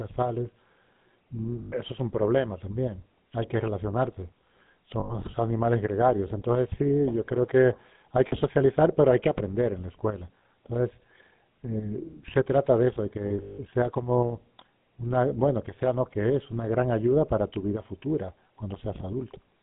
sales, mm, eso es un problema también. Hay que relacionarte. Somos animales gregarios, entonces sí, yo creo que hay que socializar, pero hay que aprender en la escuela. Entonces eh, se trata de eso, de que sea como una, bueno, que sea no que es, una gran ayuda para tu vida futura cuando seas adulto.